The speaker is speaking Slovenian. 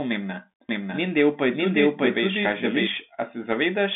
pomembna, njen del pa je tudi, da veš, kaj želiš, a se zavedaš,